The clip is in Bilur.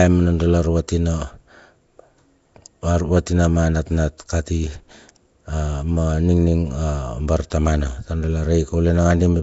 na dala arvatina wa arvatina ma anatnat kati ma ningning a bartamana tar dala rei kaule nangandi mep